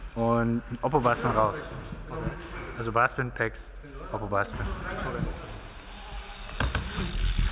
Und Oppo Barspin raus. Also Barspin, Packs, Oppo Barspin.